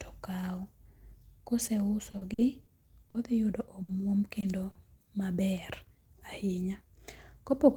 to kaw. Kose uso gi, odhi yudo omuom kendo maber ahinya. Kopogore